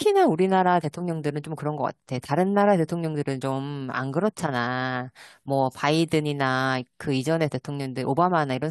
우리나라 대통령들은 좀 그런 것 같아. 다른 나라 대통령들은 좀 안 그렇잖아. 뭐, 바이든이나 그 이전의 대통령들, 오바마나 이런